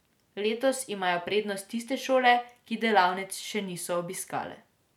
Letos imajo prednost tiste šole, ki delavnic še niso obiskale.